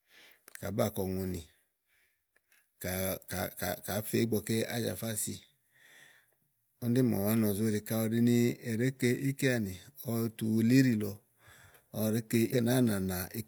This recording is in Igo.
aá bà kɔ ùŋonì. Kàa ka ka kàá fe ígbɔ ké ájafá si úni ɖí màa ɔmi wá nɔ zóɖi ka ù ɖi ni è ɖèé ke ikeanì, ɔwɔ tu li íɖìlɔ, ɔwɔ ɖèé ke nàáa nànà